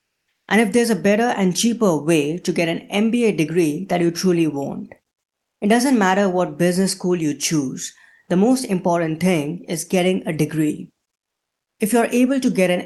and if there's a better and cheaper way to get an MBA degree that you truly want. It doesn't matter what business school you choose, the most important thing is getting a degree. If you're able to get an